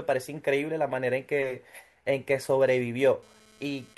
parece increíble la manera en que, en que sobrevivió, y